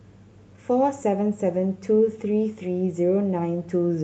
four seven seven two three three zero nine two